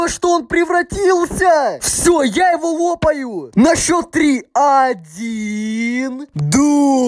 во что он превратился. Вася! Все, я его лопаю! На счет три. Один,